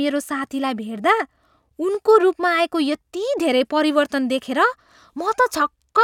मेरो साथीलाई भेट्दा उनको रूपमा आएको यति धेरै परिवर्तन देखेर म त छक्क